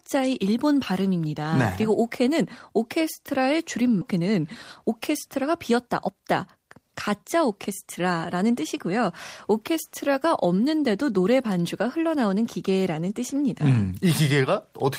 허자의 일본 발음입니다. 네. 그리고 오케는 오케스트라의 줄임말. 가라오케는 오케스트라가 비었다, 없다, 가짜 오케스트라라는 뜻이고요. 오케스트라가 없는데도 노래 반주가 흘러나오는 기계라는 뜻입니다. 음, 이 기계가 어떻게